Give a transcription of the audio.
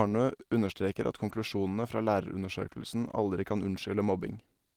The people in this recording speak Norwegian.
Arnø understreker at konklusjonene fra lærerundersøkelsen aldri kan unnskylde mobbing.